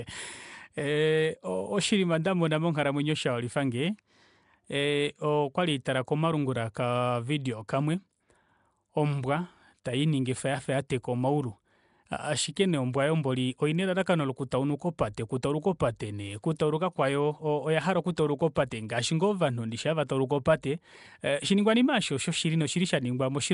eeee oshinima ndamona monghalamwenyo shayolifange, ee- ooh okwali haitale komalungula okavideo kamwe, ombwa tayiiningifa yafa yateka omaulu, ashike nee ombwa aayo mboli oina elalakano loku tauluka opate. Oku tauluka opate nee oku tauluka kwayo oho oya hala okutauluka opate ngaashi ngoo ovanhu ndishi hava tauluka eepate, oshiningwanima aashi osho shili, noshili shaningwa moshilongo